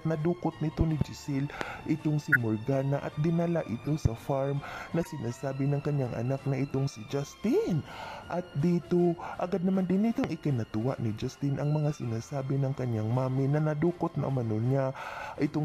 nadukot nito ni Giselle itong si Morgana at dinala ito sa farm na sinasabi ng kanyang anak na itong si Justin. At dito agad naman din itong ikinatuwa ni Justin ang mga sinasabi ng kanyang mami na nadukot na umano niya itong